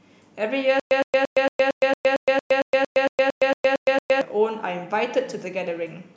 every year their own are invited to the gathering